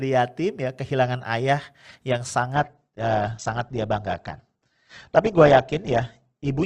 jadi yatim ya kehilangan ayah yang sangat ya, sangat dia banggakan tapi gue yakin ya